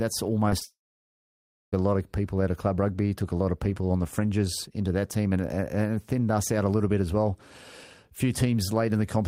That's almost a lot of people out of club rugby, took a lot of people on the fringes into that team, and, and thinned us out a little bit as well few teams late in the